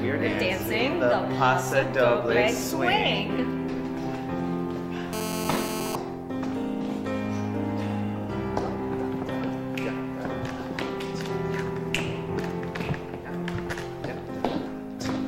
we're dancing, dancing the, the Pasa Doble, Doble Swing. swing.